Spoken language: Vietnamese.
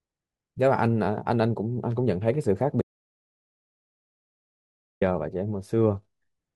chắc là anh à, anh anh cũng anh cũng nhận thấy cái sự khác biệt giờ và trẻ em hồi xưa